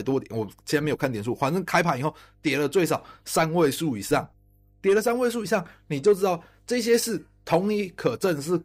多点，我前面有看点数，反正开盘以后跌了最少三位数以上，跌了三位数以上，你就知道这些是同理可证，是